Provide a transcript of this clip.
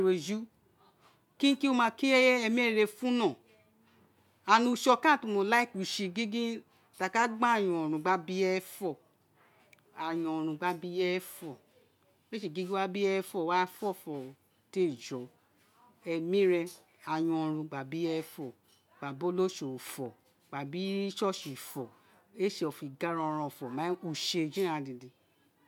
ró éju kilain wo ma kin ireye emi re dede furo and usé okan like kalike we gingin wo ka gbe ayor urun gba gbi ireye na nyo urun gba gbi ireyé fe éè bé gin wo wa bi urye fo wo wa fo ofo ti éè jọ ini emi re ayon run gba gbi ireye fọ igba bi olosaro fọ gba bi ira church fo éè sé ofo igara oronfo mo fin eju ighaan dédé